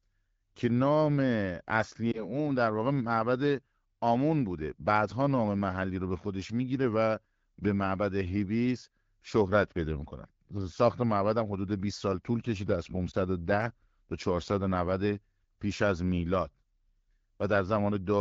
که نام اصلی اون در واقع معبد آمون بوده بعدها نام محلی رو به خودش میگیره و به معبد هیبیس شهرت پیدا میکنه ساخت معبد هم حدود 20 سال طول کشید از 510 تا 490 پیش از میلاد و در زمان